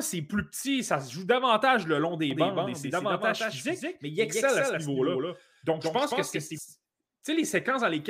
c'est plus petit, ça se joue davantage le long des bandes et c'est davantage physique, mais il excelle à ce niveau-là. Donc, je pense que c'est. Tu sais, les séquences dans lesquelles